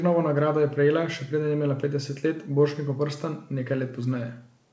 nagrado je prejela, še preden je imela petdeset let, Borštnikov prstan nekaj let pozneje.